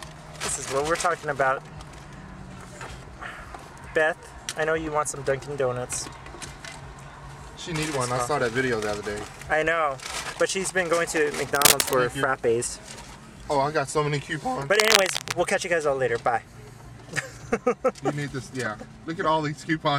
This is what we're talking about. Beth, I know you want some Dunkin' Donuts. She needed one. Coffee. I saw that video the other day. I know. But she's been going to McDonald's for frappes. Oh, I got so many coupons. But anyways, we'll catch you guys all later. Bye. you need this, yeah. Look at all these coupons